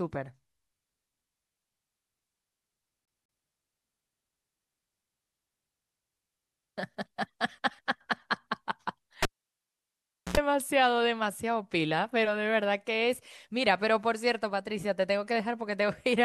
súper. demasiado, demasiado pila, pero de verdad que es. Mira, pero por cierto, Patricia, te tengo que dejar porque tengo que ir